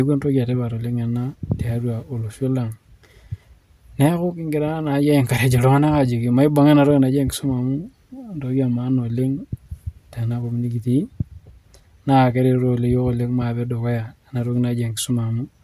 Niaku entoki tipat ena tiatua olosh lang. Niaku kingira aenkarej iltunganak ajoki maibunga enkisuma amu entoki emaana oleng tenakop nikitii naa keret oleng iyiook maape dukuya enatoki naji enkisuma amu